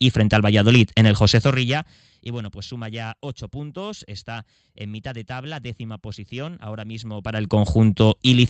y frente al Valladolid en el José Zorrilla. Y bueno, pues suma ya ocho puntos, está en mitad de tabla, décima posición ahora mismo para el conjunto